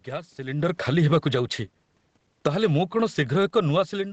Gas cylinder ଖାଲି ହେବାକୁ ଯାଉଛି। ତା'ହେଲେ ମୁଁ କ'ଣ ଶୀଘ୍ର ଏକ ନୂଆ ସିଲିଣ୍ଡର୍